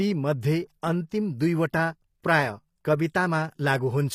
तीमध्ये अन्तिम दुईवटा प्रायः कवितामा लागु हुन्छन्।